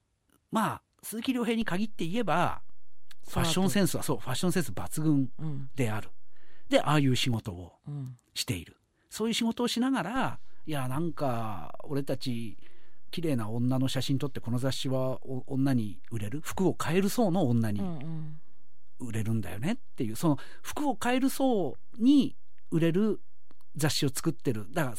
まあ、鈴木亮平に限って言えば、ファッションセンスはそう、ファッションセンス抜群である。で、ああいう仕事をしている。そういう仕事をしながら、いや、なんか、俺たち、綺麗な女の写真撮ってこの雑誌は女に売れる服を買える層の女に売れるんだよねっていうその服を買える層に売れる雑誌を作ってるだから